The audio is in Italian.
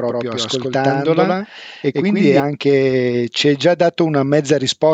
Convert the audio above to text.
proprio ascoltandola e quindi anche ci è già dato una mezza risposta